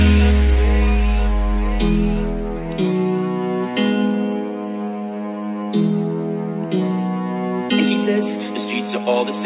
faces The streets are all the